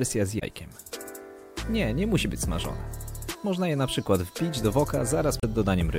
wersja z jajkiem. Nie, nie musi być smażone. Można je na przykład wpić do woka zaraz przed dodaniem